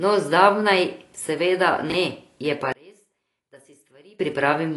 No, zdavnaj seveda ne, je pa res, da si stvari pripravim